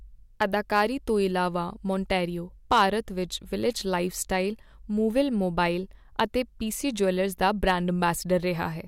ਅਦਾਕਾਰੀ ਤੋਂ ਇਲਾਵਾ, ਮੋਂਟੇਇਰੋ ਭਾਰਤ ਵਿੱਚ ਵਿੱਲਜ਼ ਲਾਈਫ ਸਟਾਈਲ, ਮੂਵਿਲ ਮੋਬਾਈਲ ਅਤੇ ਪੀ. ਸੀ. ਜਿਊਲਰਜ਼ ਦਾ ਬ੍ਰਾਂਡ ਅੰਬੈਸਡਰ ਰਿਹਾ ਹੈ।